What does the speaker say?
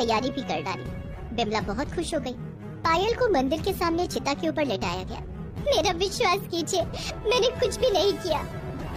तैयारी भी कर डाली बिमला बहुत खुश हो गई पायल को मंदिर के सामने चिता के ऊपर लेटाया गया मेरा विश्वास कीजिए मैंने कुछ भी नहीं किया